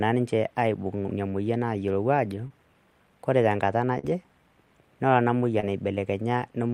naa ninche aibung inia moyian ayiolou ajo kore tenkata naje nolo ena moyian aibelekenya